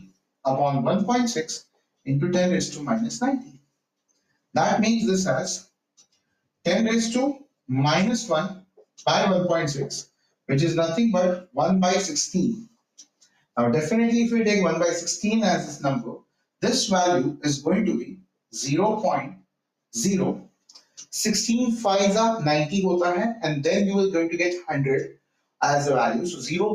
upon 1.6 into 10 raised to minus 90. That means this has 10 raised to minus 1 by 1.6 which is nothing but 1 by 16. Now definitely if we take 1 by 16 as this number, this value is going to be 0 0.0. 16 5s are 90 hota hai, and then you are going to get 100 as a value. So